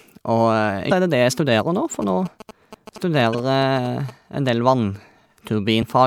Og så er det det jeg studerer nå, for nå studerer jeg en del vannturbinfag.